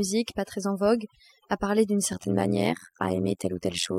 musique pas très en vogue, à parler d'une certaine manière, à aimer telle ou telle chose,